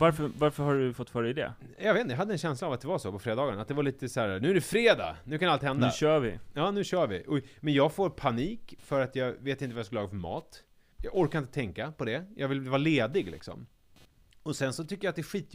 varför, varför har du fått för dig det? Jag vet inte, jag hade en känsla av att det var så på fredagen. Att det var lite så här: nu är det fredag! Nu kan allt hända. Nu kör vi. Ja, nu kör vi. men jag får panik för att jag vet inte vad jag ska laga för mat. Jag orkar inte tänka på det. Jag vill vara ledig liksom. Och sen så tycker jag att det är